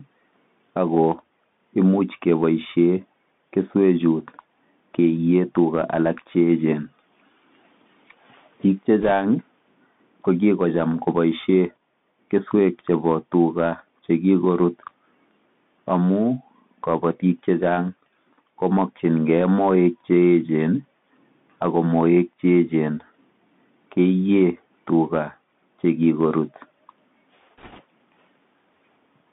ako imuch kepaishe keswechut keiiie tuga alak che echen. Piik che chang' ko kikocham kopaishe keswek chepo tuga che kikorut amu kapatik che chang' ko makchim gei moek che echen i, ako moek che echen keiie tuga che kikorut.